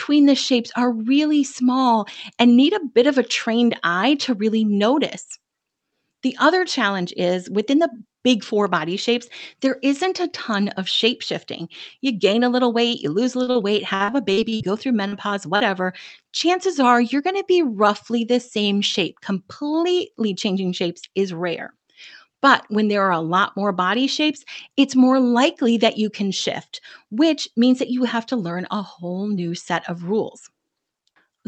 the shapes are really small and need a bit of a trained eye to really notice. The other challenge is within the big four body shapes, there isn't a ton of shape shifting. You gain a little weight, you lose a little weight, have a baby, go through menopause, whatever. Chances are you're going to be roughly the same shape. Completely changing shapes is rare. But when there are a lot more body shapes, it's more likely that you can shift, which means that you have to learn a whole new set of rules.